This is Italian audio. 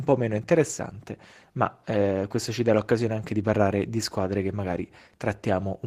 po' meno interessante, ma eh, questo ci dà l'occasione anche di parlare di squadre che magari trattiamo